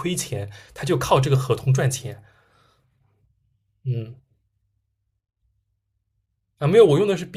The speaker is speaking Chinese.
亏钱，他就靠这个合同赚钱。嗯啊，没有，我用的是币